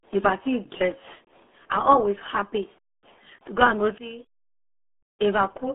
if I see guest I always happy because I know say if I cook